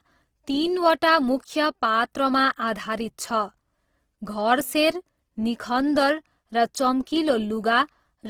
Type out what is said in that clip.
तिनवटा मुख्य पात्रमा आधारित छ, घरसेर, निखन्दर र चम्किलो लुगा